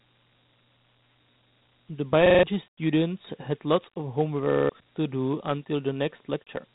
The biology students had lots of homework to do until the next lecture.